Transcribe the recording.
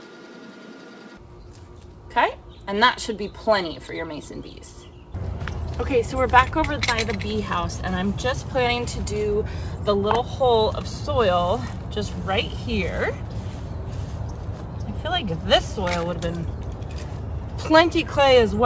And that should be plenty for your mason bees. Okay, so we're back over by the bee house and I'm just planning to do the little hole of soil just right here. I feel like this soil would have been plenty clay as